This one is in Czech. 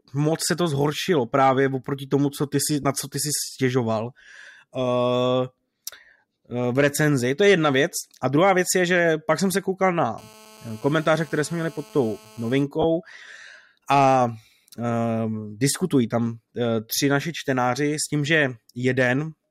moc se to zhoršilo právě oproti tomu, co ty si, na co ty si stěžoval uh, uh, v recenzi. To je jedna věc. A druhá věc je, že pak jsem se koukal na komentáře, které jsme měli pod tou novinkou a uh, diskutují tam uh, tři naši čtenáři s tím, že jeden uh,